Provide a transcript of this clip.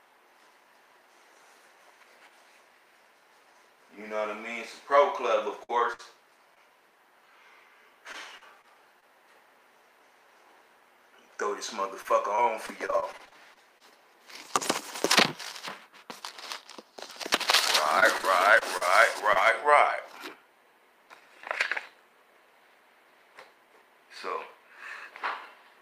Club, of course. Throw this motherfucker on for y'all. Right, right, right, right, right.